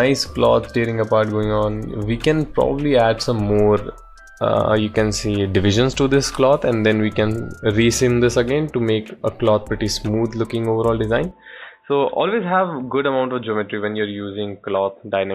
nice cloth tearing apart going on we can probably add some more uh, you can see divisions to this cloth and then we can resim this again to make a cloth pretty smooth looking overall design so always have good amount of geometry when you're using cloth dynamics